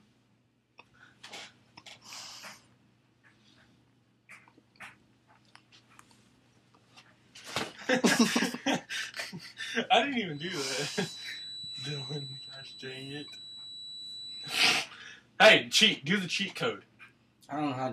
I didn't even do that. Dylan, gosh dang it. hey, cheat. Do the cheat code. I don't know how to